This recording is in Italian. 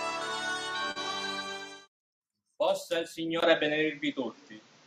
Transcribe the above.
Possa il Signore benedirvi tutti,